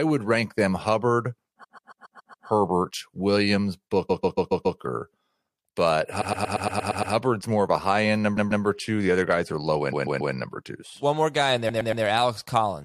would rank them Hubbard, Herbert, Williams, Booker. But Hubbard's more of a high end number two. The other guys are low end number twos. One more guy in there, Alex Collins.